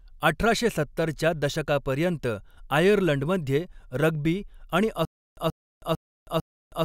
अठराशे सत्तरच्या दशकापर्यंत आयर्लंडमध्ये रग्बी आणि लोकप्रिय